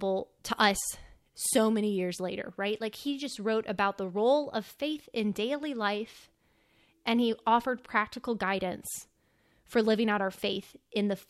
to us so many years later, right? Like he just wrote about the role of faith in daily life and he offered practical guidance for living out our faith in the